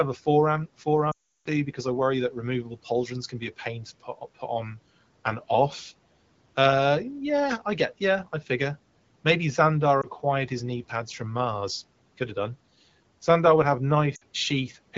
have a forearm forearm tattoo because I worry that removable pauldrons can be a pain to put put on and off. Uh, yeah, I get. Yeah, I figure. Maybe Zandar acquired his knee pads from Mars. Could have done. Zandar would have knife, sheath,